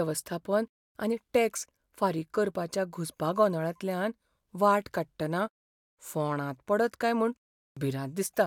वेवस्थापन आनी टॅक्स फारीक करपाच्या घुसपा गोंदळांतल्यान वाट काडटना फोंणात पडत कांय म्हूण भिरांत दिसता.